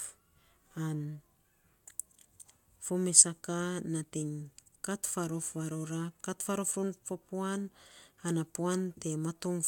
an fo mes a kaa nating kat faarof varora, kat faarof non fo puan an puan te matong